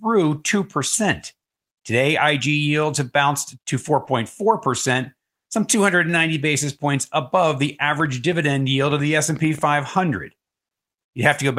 through 2%. Today, IG yields have bounced to 4.4%, some 290 basis points above the average dividend yield of the S&P 500. You'd have to go